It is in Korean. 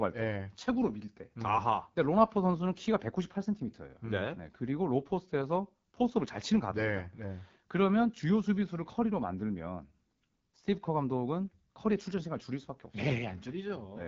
할 때. 예. 책으로 밀 때. 음. 아하. 근데 로나포 선수는 키가 198cm예요. 음. 네. 네. 그리고 로포스트에서 포스트업을 잘 치는 가드입니다. 네. 네. 그러면 주요 수비수를 커리로 만들면 스티브 커 감독은 커리의 출전 시간을 줄일 수밖에 없어요. 예, 예 안 줄이죠.